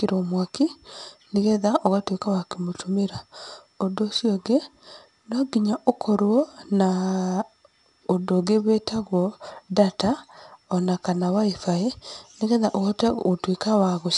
mwaki, nĩgetha ũgatuĩka wa kũmĩtũmĩra. ũndũ ũcio ũngĩ, no ngonya ũkorwo na ũndũ ũngĩ wĩtagwo data ona kana wifi nĩgetha ũhote